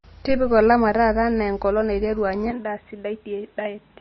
tipika olama taata anaa enkolong naiterru anya endaa sidai diet